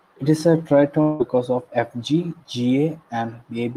It is a tritone because F-G, G-A, and A-B